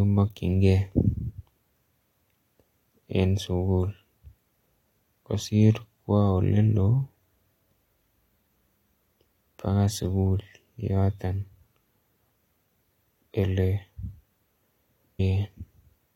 mokyingei en sukul kosir kwo oleloo bakoi sukul yoton Ole